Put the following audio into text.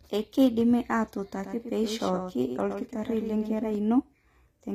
ekindimi aatuutaki peioshoki olkitari lenkerai ino